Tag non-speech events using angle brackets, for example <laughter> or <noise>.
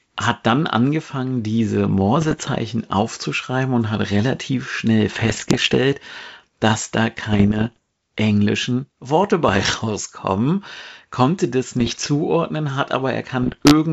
hat dann angefangen, diese Morsezeichen aufzuschreiben und hat relativ schnell festgestellt, dass da keine englischen Worte bei <laughs> rauskommen, konnte das nicht zuordnen, hat aber erkannt, irgendwas